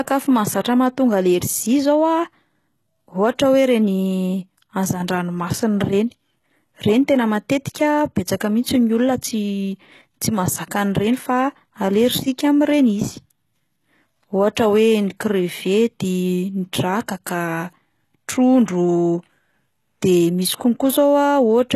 Sakafo mahazatra mahatonga alerzia zao a, ohatra hoe reny hazan-dranomasina ireny, ireny tena matetika betsaka mihitsy ny olona tsy- tsy mahazaka an'ireny fa alerzika amin'ireny izy, ohatra hoe ny crevettes, ny drakaka, trondro, de misy konko zao a ohatra